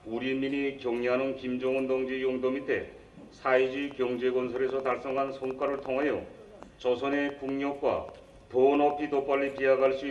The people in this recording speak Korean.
우리민이 경리하는 김정은 동지 용도 밑에 사회주의 경제 건설에서 달성한 성과를 통하여 조선의 국력과 더 높이 더 빨리 비약할수